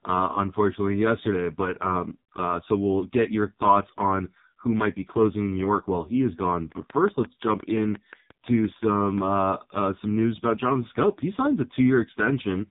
uh, unfortunately yesterday. But um, uh, so we'll get your thoughts on who might be closing in New York while he is gone. But first, let's jump in to some uh, uh, some news about Jonathan Schoop. He signs a two year extension.